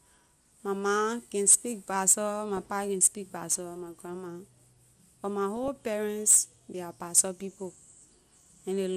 my ma can speak bassa, my pa can speak bassa and my grand ma- but my whole parents, they are bassa people and they